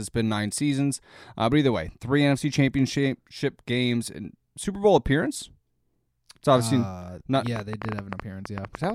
it's been nine seasons. Uh, but either way, three NFC championship games and Super Bowl appearance. It's obviously uh, not. Yeah, they did have an appearance. Yeah. Was that